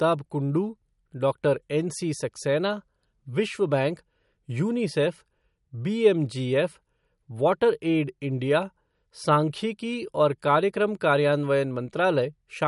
Kundu, doctor NC Saxena, विश्व bank, UNICEF, BMGF, water aid India, सांख्यिकी और कार्यक्रम कार्यान्वयन मंत्रालय